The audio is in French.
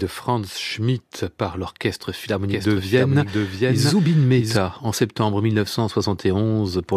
de Franz Schmidt par l'Orchestre Philharmonique de Vienne et Zubin Mehta en septembre 1971 pour